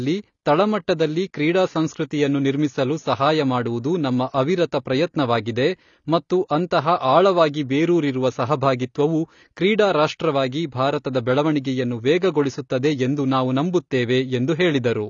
ತಳಮಟ್ಟದಲ್ಲಿ ಕ್ರೀಡಾ ಸಂಸ್ಕೃತಿಯನ್ನು ನಿರ್ಮಿಸಲು ಸಹಾಯ ಮಾಡುವುದು ನಮ್ಮ ಅವಿರತ ಪ್ರಯತ್ನವಾಗಿದೆ ಮತ್ತು ಅಂತಹ ಆಳವಾಗಿ ಬೇರೂರಿರುವ ಸಹಭಾಗಿತ್ವವು ಕ್ರೀಡಾ ರಾಷ್ಟ್ರವಾಗಿ ಭಾರತದ ಬೆಳವಣಿಗೆಯನ್ನು ವೇಗಗೊಳಿಸುತ್ತದೆ ಎಂದು ನಾವು ನಂಬುತ್ತೇವೆ, ಎಂದು ಹೇಳಿದರು.